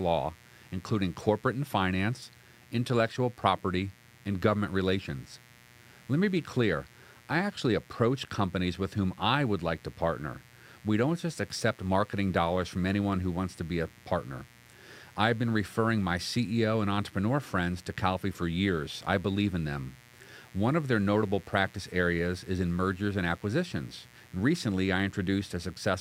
law, including corporate and finance, intellectual property, and government relations. Let me be clear I actually approach companies with whom I would like to partner. We don't just accept marketing dollars from anyone who wants to be a partner. I've been referring my CEO and entrepreneur friends to Calfee for years. I believe in them. One of their notable practice areas is in mergers and acquisitions. recently, I introduced a successful